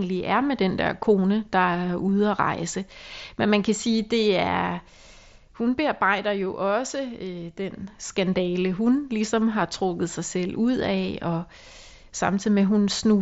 egentlig er med den der kone, der er ude at rejse. Men man kan sige, det er... Hun bearbejder jo også øh, den skandale, hun ligesom har trukket sig selv ud af, og samtidig med, at hun snuser